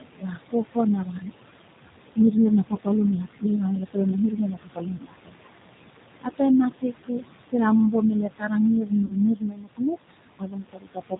ia koko na va la ionge la tole na ngir ngir na papalum lake kati a taem a keke, kira mombo melet tar angir, nung ngir na nuknuk, aving tari ka tar